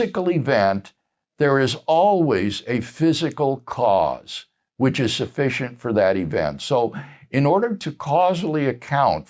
event, there is always a physical cause which is sufficient for that event. So, in order to causally account